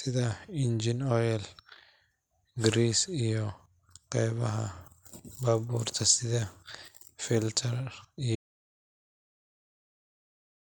sida engine oil, grease, iyo qaybaha baabuurta sida filters ay